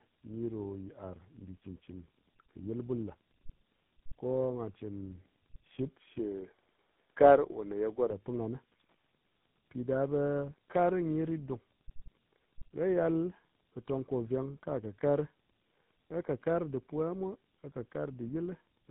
nyi ɗo yit'ar mbì cɨn-cɨn kɨ yɨl ɓul ɗa, ko nga cɨn shit shɨ kar ko ye go ɗa pin ngan nɨ. Mpì ɗa ɓe kar nyi ritdung. Gha yal ɓe tong ko nveng ka kat karɨ. Gha ka kar di pu gha mwa, gha ka karɨ dɨ yɨl lɨ, gha